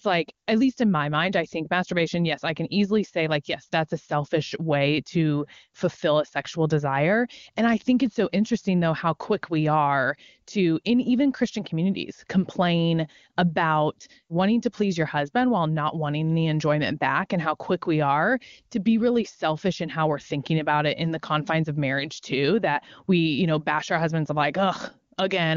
like, at least in my mind, I think masturbation, yes, I can easily say, like, yes, that's a selfish way to fulfill a sexual desire. And I think it's so interesting, though, how quick we are to, in even Christian communities, complain about wanting to please your husband while not wanting the enjoyment back and how quick we are to be really selfish in how we're thinking about it in the confines of marriage, too. That we, you know, bash our husbands of like, ugh, again,